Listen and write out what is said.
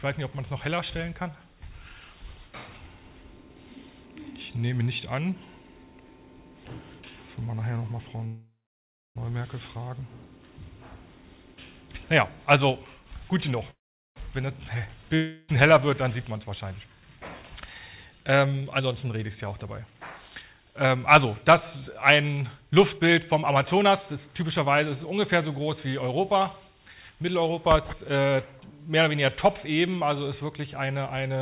weiß nicht, ob man es noch heller stellen kann. Ich nehme nicht an. Sollen wir nachher nochmal Frau Neumerkel fragen? Naja, also gut genug. Wenn das Bild bisschen heller wird, dann sieht man es wahrscheinlich. Ähm, ansonsten rede ich es ja auch dabei. Ähm, also, das ist ein Luftbild vom Amazonas. Das ist typischerweise ist ungefähr so groß wie Europa. Mitteleuropa ist äh, mehr oder weniger topfeben, also ist wirklich eine, eine